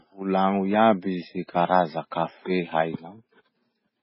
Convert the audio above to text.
Volagno iaby ze karaza kafe hainao.